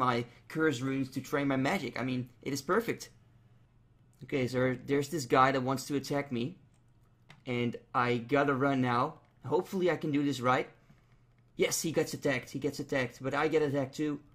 my curse runes to train my magic. I mean, it is perfect. Okay, so there's this guy that wants to attack me, and I gotta run now. Hopefully I can do this right. Yes, he gets attacked. He gets attacked, but I get attacked too.